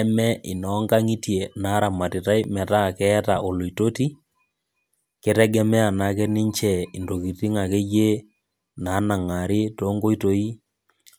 neme enoo nkang'itie naramatitae metaa ketaa oloitoti ekitegemea naake ninche entokitin ake nanang'ari too nkoitoi